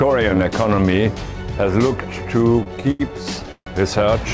Korean economy has looked to keep research